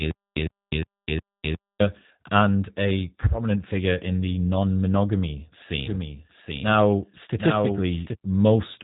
blogger, and a prominent figure in the non monogamy scene. Now, statistically, most